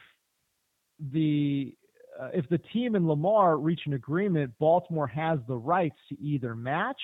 the uh, if the team and Lamar reach an agreement, Baltimore has the rights to either match